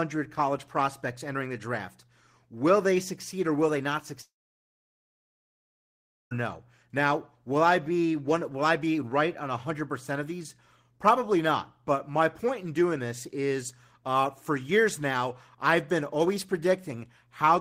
100 college prospects entering the draft. Will they succeed or will they not succeed no. Now, will I be one? Will I be right on 100% of these? Probably not. But my point in doing this is uh, for years now, I've been always predicting how